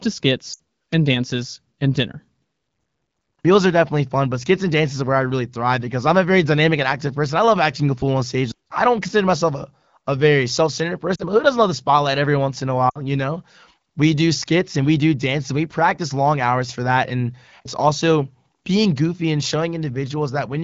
to skits and dances and dinner. Meals are definitely fun, but skits and dances are where I really thrive because I'm a very dynamic and active person. I love acting a fool on stage. I don't consider myself a, a very self centered person, but who doesn't love the spotlight every once in a while, you know? we do skits and we do dance and we practice long hours for that. And it's also being goofy and showing individuals that when